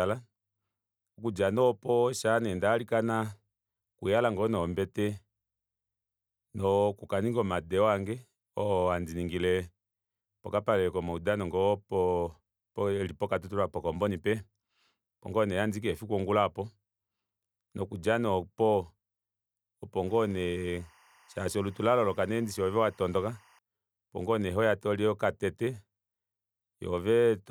ondjala okudja nee opo shaanee ndailikana okuyala ngoo nee ombete nokukaninga omadeo ange oohandiningile pokapale komaudano ngoo po eli po katutura pokomboni penya nokudja aapo opo ngoo nee shashi olutu laloloka ove watondoka opo ngoo nee